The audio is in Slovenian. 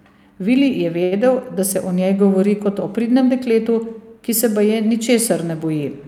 Vili je vedel, da se o njej govori kot o pridnem dekletu, ki se baje ničesar ne boji.